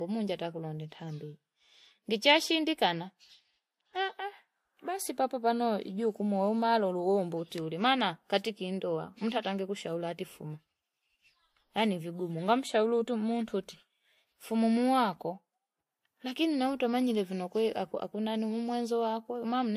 mbo mnja natakula onda ntambi. Gichashindi kana? Haa haa. Basi papapa nojuu kumuwa umalolo uombo utuli. Mana, katiki indowa, mtataange kushaula atifuma. La ni vigu, mungamu shaulu utumututi. Fumumu wako. Lakini na utu manjile vinokwe. Hakuna anumuenzo wako. Umamu